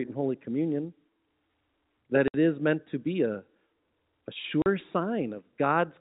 in Holy Communion. That it is meant to be a, a sure sign of God's